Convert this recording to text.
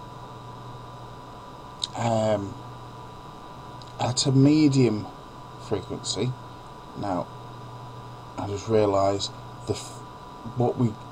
um, at a medium frequency. Now, I just realised def- what we